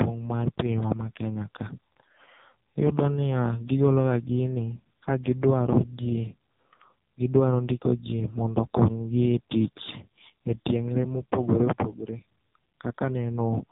mar pinywa ma Kenya ka. Iyudoniya gigologa gini kagidwaro ndiko jii mondo okonygi e tich e tieng're mopogre opogre kaka